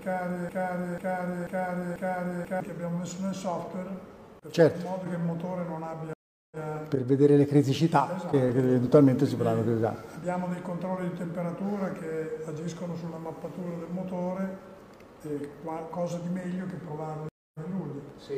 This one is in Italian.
verificare che abbiamo messo nel software per certo. in modo che il motore non abbia... Per vedere le criticità esatto. che, eventualmente si potranno utilizzare. Abbiamo dei controlli di temperatura che agiscono sulla mappatura del motore e qualcosa di meglio che provarlo in luglio. Sì,